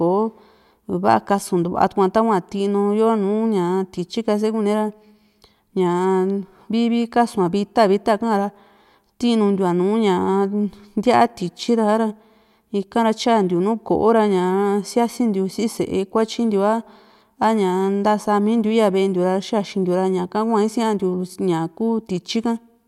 ko i´vaa kasuntua tahua na tinuyo tityi kase kune ra ña vi´vi kasua vita vita kaara tinuntiua nùù ntíaa tityi ra sa´ra ika ra tyantiu nùù ko´o ra ñaa siasintiu si sée kuatyi ntiua ñaa ntaasa míntiu yaa ve´e ntiu ra xaxintiu ra ñaka hua isiaantiu ñaku tityi ka.